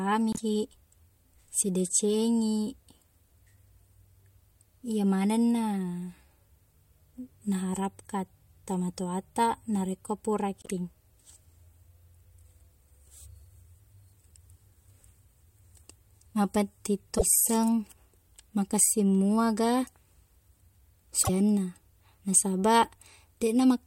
sipahangiki, sidecengi, iye manengna naharapkan tomatoataq narekko purakiq botting. Mapenting diisseng makessing muaga sumpajangna. Nasabaq, deqna